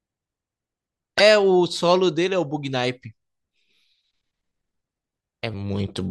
é o solo dele é o Bug Naipe. É muito